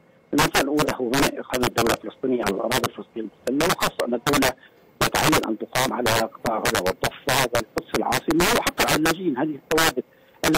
المساله الاولى هو منع اقامه دوله فلسطينيه على الاراضي الفلسطينيه المحتله وخاصه ان الدوله يتعين ان تقام على قطاع غزه والضفه والقدس العاصمه وحق العوده للاجئين هذه الثوابت التي